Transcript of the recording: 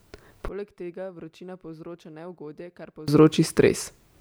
Poleg tega vročina povzroča neugodje, kar povzroči stres.